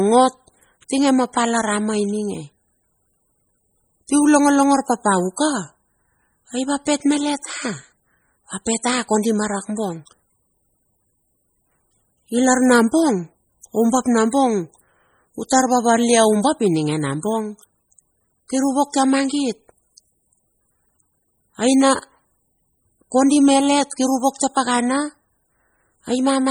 ngongot tinge ma pal a rama ininge. Piu longolongor papauka, ai va pit malet a? Va pet a kondi ma rak bong? Ilar nabong, au bap nabong, utar vavaliai aubab ininge nabong. Kir u vok ta magit aina kondi malet kir a vok ta pakana, ai mamaive